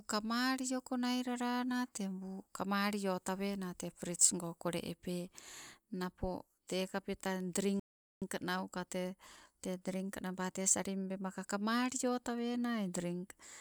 kamalioko nailalana tee buu kamaliotawena tee prits go kole epee. Napo tekapeta drink nauka tee- tee drink naba te salimbema ka kamali otawena drink.